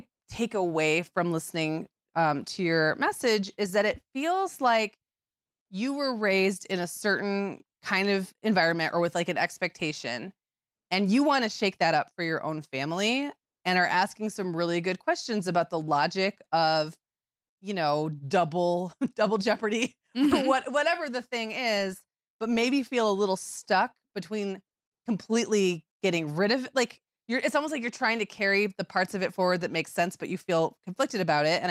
take away from listening um, to your message is that it feels like you were raised in a certain kind of environment or with like an expectation and you want to shake that up for your own family and are asking some really good questions about the logic of, you know, double double jeopardy, mm-hmm. what whatever the thing is, but maybe feel a little stuck between completely getting rid of like you're it's almost like you're trying to carry the parts of it forward that make sense but you feel conflicted about it and